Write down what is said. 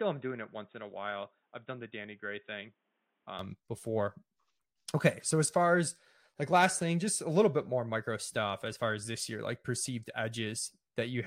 am doing it once in a while. I've done the Danny Gray thing um, before. Okay, so as far as like last thing, just a little bit more micro stuff as far as this year, like perceived edges that you